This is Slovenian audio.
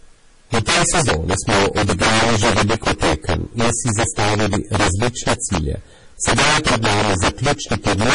V tej sezoni smo odigrali že veliko tekem in si zastavili različne cilje, sedaj je pred nami zaključni turnir